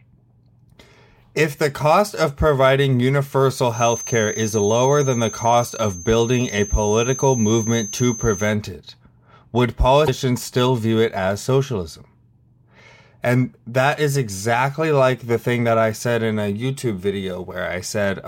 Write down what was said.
If the cost of providing universal health care is lower than the cost of building a political movement to prevent it, would politicians still view it as socialism? And that is exactly like the thing that I said in a YouTube video where I said,